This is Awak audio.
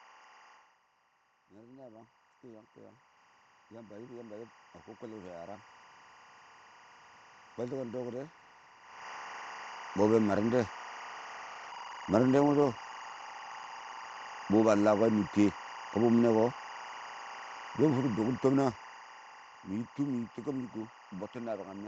nɛtʊ nə bɪyəng kɔ yəng kɪ yəng yəmbə ə yɪb ə yɪb mə kɔɔ kwɛltɪkɛ wɔ ə yərəm kwɛlkɪdɛn dɔ kɔ dɛ bɔbbɛ mərɪhdɛ mərɪdɛ ɪng wʊshɔ, bɪ wʊb ə ləkɔ dɪ nɪn tɪyɛ kəmɪ wʊb mɪ nɛ kɔ bɛ bə yɪb dɪ dɔkɔn tɔm nə bɪ bɔttɪ shɪm nə bɪyəng ə mɪyə kə